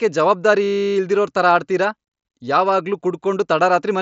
ಜವಾಬ್ದಾರಿ ಇಲ್ದಿರೋರ್ ಥರ ಆಡ್ತೀರ? ಯಾವಾಗ್ಲೂ ಕುಡ್ಕೊಂಡು ತಡರಾತ್ರಿ